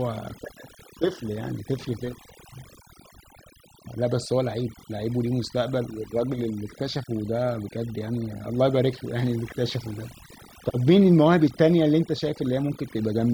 هو طفل يعني طفل طفل لا بس هو لعيب لعيب وليه مستقبل والراجل اللي اكتشفه ده بجد يعني الله يبارك له يعني اللي اكتشفه ده طب مين المواهب التانية اللي انت شايف اللي هي ممكن تبقى جامدة